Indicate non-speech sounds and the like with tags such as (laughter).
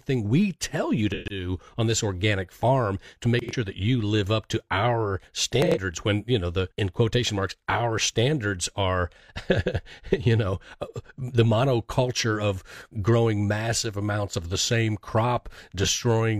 everything we tell you to do on this organic farm to make sure that you live up to our standards when, you know, the, in quotation marks, our standards are, (laughs) you know, uh, the monoculture of growing massive amounts of the same crop, destroying